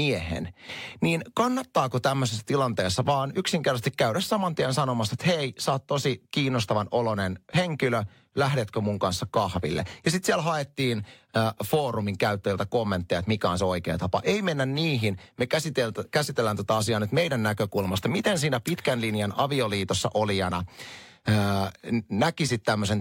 miehen, niin kannattaako tämmöisessä tilanteessa vaan yksinkertaisesti käydä saman tien sanomassa, että hei, sä oot tosi kiinnostavan oloinen henkilö, lähdetkö mun kanssa kahville? Ja sitten siellä haettiin äh, foorumin käyttäjiltä kommentteja, että mikä on se oikea tapa. Ei mennä niihin. Me käsitellään tätä asiaa nyt meidän näkökulmasta. Miten siinä pitkän linjan avioliitossa olijana näkisit tämmöisen